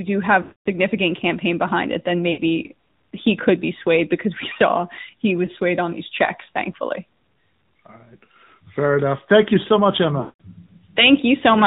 do have significant campaign behind it, then maybe he could be swayed because we saw he was swayed on these checks, thankfully. All right. Fair enough. Thank you so much, Emma. Thank you so